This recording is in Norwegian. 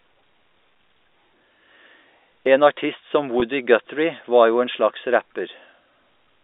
En artist som Woody Guthrie var jo en slags rapper.